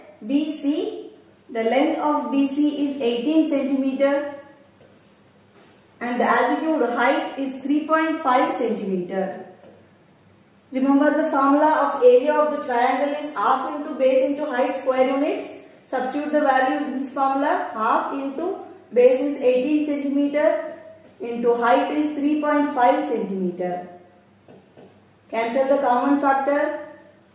BC, the length of BC is 18 centimeter and the altitude height is 3.5 centimeter. Remember the formula of area of the triangle is half into base into height square units. Substitute the value in this formula half into base is 18 centimeter into height is 3.5 centimeter. Cancel the common factor